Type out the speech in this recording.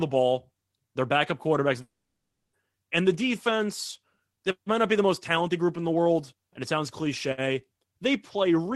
the ball. Their backup quarterback's And the defense, that might not be the most talented group in the world, and it sounds cliche. They play really,